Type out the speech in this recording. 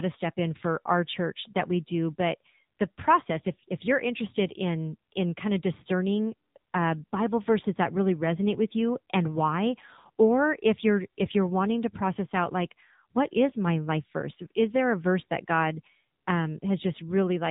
a step in for our church that we do, but the process if if you're interested in in kind of discerning uh, Bible verses that really resonate with you and why, or if you're if you're wanting to process out like what is my life verse? Is there a verse that God um, has just really like